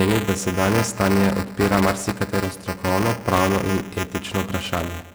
meni, da sedanje stanje odpira marsikatero strokovno, pravno in etično vprašanje.